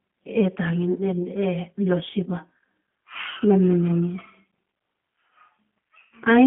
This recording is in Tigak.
etang e lo siva naminang e